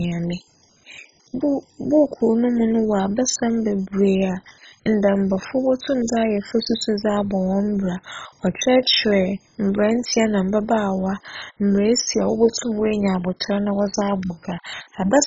Nyame. Buu- Buukuu no mu no wͻ abasɛm bebiree a ndɛmbafo botum dze ayɛ fasusu dze abͻ hͻn bra. ͻkyerɛkyerɛ mbrantsɛ na mbabaawa mbrɛesi a wobotum enya abotar na wͻdze abͻ hͻn bra. Abasɛm